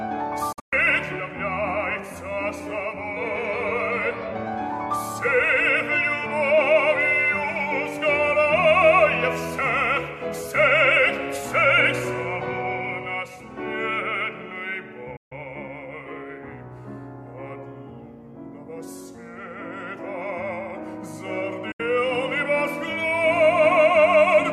всех является собой, любовью